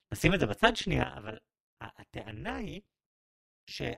נשים את זה בצד שנייה, אבל הטענה היא